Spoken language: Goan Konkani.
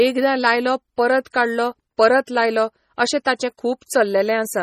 एकदां लायलो परत काडलो परत लायलो अशें ताचें खूब चललेलें आसा.